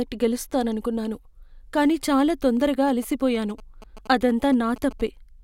Set గెలుస్తాననుకున్నాను, కానీ చాలా తొందరగా అలిసిపోయాను. అదంతా నా తప్పే.